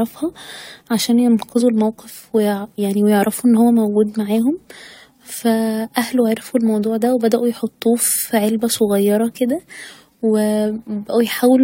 يعرفها عشان ينقذوا الموقف يعني و يعرفوا ان هو موجود معاهم فأهله عرفوا الموضوع ده و بدأوا يحطوه في علبة صغيرة كده و يحاولوا